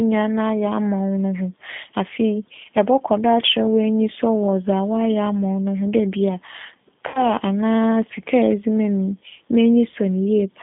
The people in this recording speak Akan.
onyaa no ayɛ ama wo no ho. Afei, ebͻkͻ do akyerɛ oenyisͻ wͻ dza ͻayɛ ama wo no ho dɛ bi a "kaar anaa sika a edze maa me yi, m'enyi sͻ no yie